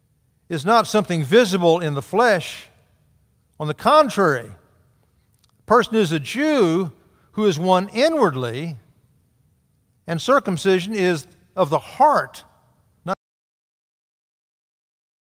is not something visible in the flesh. On the contrary, a person is a Jew who is one inwardly, and circumcision is of the heart, not